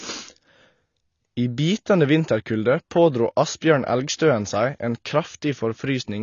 I bitende vinterkulde pådro Asbjørn Elgstøen seg en kraftig forfrysning